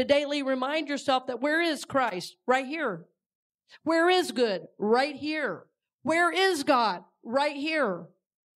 daily remind yourself that where is Christ? Right here. Where is good? Right here. Where is God? Right here.